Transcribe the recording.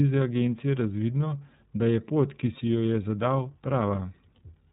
agencije razvidno, da je pot, ki si jo je zadal, prava.